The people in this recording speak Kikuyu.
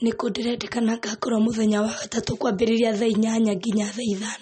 nĩ kũ ndĩrendeka ngakorwo mũthenya wa gatatũ kwambĩrĩria thaa inyanya nginya thaa ithano